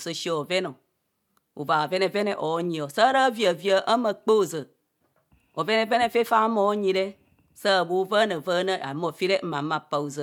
ashashi bhoron o. Ovaa bhovenevene anyio ama kpaa hozaa, bhovenevene faa mo nyi re saa bho vaana vaana vana, ma paa